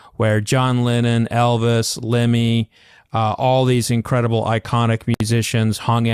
where John Lennon, Elvis, Lemmy, uh, all these incredible, iconic musicians hung